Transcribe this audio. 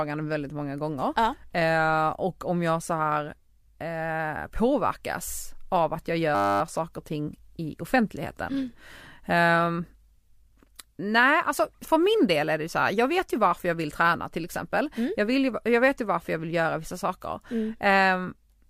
frågan väldigt många gånger. Ja. Eh, och om jag så här eh, påverkas av att jag gör saker och ting i offentligheten. Mm. Ehm, Nej, alltså för min del är det så här, jag vet ju varför jag vill träna till exempel. Mm. Jag, vill ju, jag vet ju varför jag vill göra vissa saker. Mm. Um,